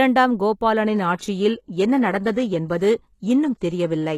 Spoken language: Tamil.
இரண்டாம் கோபாலனின் ஆட்சியில் என்ன நடந்தது என்பது இன்னும் தெரியவில்லை.